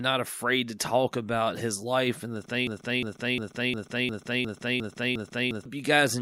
not afraid to talk about his life and the things hope you guys